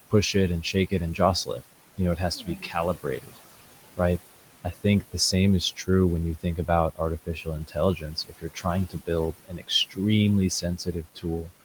push it and shake it and jostle it. You know, it has to yeah. be calibrated, right? I think the same is true when you think about artificial intelligence. If you're trying to build an extremely sensitive tool,